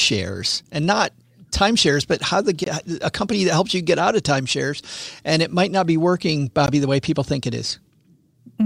timeshares and not timeshares, but how the a company that helps you get out of timeshares, and it might not be working, Bobbi, the way people think it is.